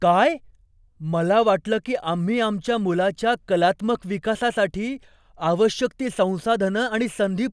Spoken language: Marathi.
काय? मला वाटलं की आम्ही आमच्या मुलाच्या कलात्मक विकासासाठी आवश्यक ती संसाधनं आणि संधी